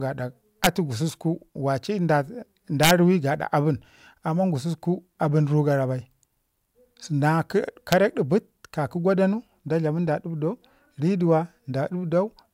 atu gususku, waci da ruwai gaɗa abən, amman gususku abən rugara bai. Na karek ɗibət ka ki gwadanu da dlamin da ɗibdau, riduwa da ɗibɗau